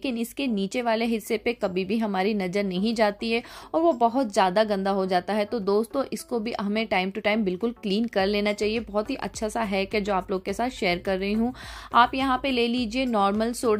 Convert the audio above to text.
इसके नीचे वाले हिस्से पे कभी भी हमारी नज़र नहीं जाती है और वो बहुत ज़्यादा गंदा हो जाता है तो दोस्तों इसको भी हमें टाइम टू टाइम बिल्कुल क्लीन कर लेना चाहिए बहुत ही अच्छा सा है कि जो आप लोग के साथ शेयर कर रही हूँ आप यहाँ पर ले लीजिए नॉर्मल सोडा